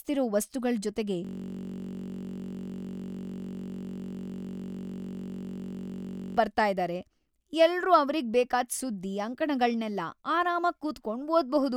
ವಸ್ತುಗಳ್‌ ಜೊತೆಗೆ ಬರ್ತಾ ಇದಾರೆ, ಎಲ್ರೂ ಅವ್ರಿಗ್‌ ಬೇಕಾದ್‌ ಸುದ್ದಿ, ಅಂಕಣಗಳ್ನೆಲ್ಲ ಆರಾಮಾಗ್‌ ಕೂತ್ಕೊಂಡ್‌ ಓದ್ಬಹುದು.